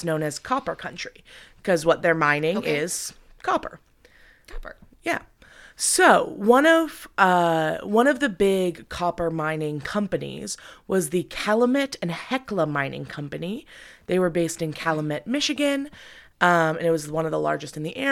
known as copper country because what they're mining okay. is copper. Copper. Yeah. So one of uh, one of the big copper mining companies was the Calumet and Hecla Mining Company. They were based in Calumet, Michigan, um, and it was one of the largest in the